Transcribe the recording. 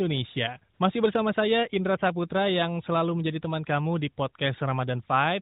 Indonesia. Masih bersama saya Indra Saputra yang selalu menjadi teman kamu di podcast Ramadan Vibe.